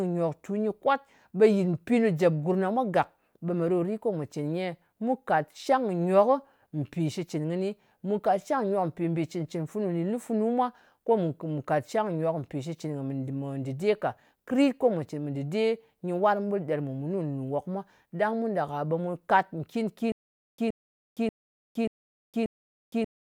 kɨ nyoktu nyɨ mpìnu kwat, ɓe yɨt mpinu jèp gurm ɗa mwa gàk. Ɓe mè ɗo rit ko mù cɨn nyi-e? Mu kàt shangkɨnyok mpì shitcɨn kɨni. Mù kàt shangkɨnyok mpì mbì cɨn-cɨn funu nɗin lu funu mwa, ko mu mù kat shangkɨnyok mpì shitcɨn kɨ mu dɨde ka. Kɨ rit ko mù cɨn mɨ dɨde nyɨ warng ɓul ɗel mùnu nwok mwa. Ɗang mun ɗak-a ɓe mu kat nkin-kin.